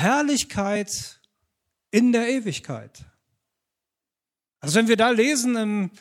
Herrlichkeit in der Ewigkeit. Also wenn wir da lesen in